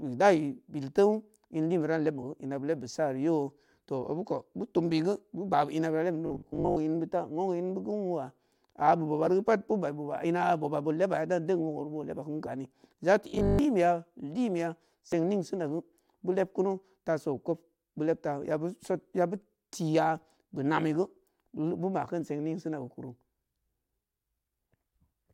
bu da’i bil teinyu bleeme dan lebmiguu nna leb bu saa di yoo toh obukōo bu tum bii guu bu babu nna bu dai leb di yoo ki wogga bit ta wogga nbit guu wuya a bu bobba ru pat bi babu aa bu bbobba ru pat a buu bobba lebba kin kani ya ti nleemeya seng neng sina guu bu leb kunu taa so kob bu leb taa ya bu sod bu tii ya bu namuguu bu makin seng neng sina ku kuro.